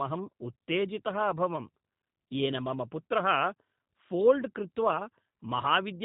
उत्तेजितः अभवं, येनं मम पुत्रः फ़ोल्ड् कृत्वा महाविद्यालयं